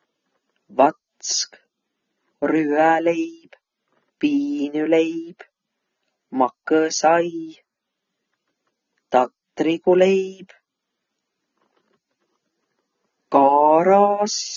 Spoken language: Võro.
vatsk, rüäleib, piinü leib, makõ sai, tatriguleib, karask.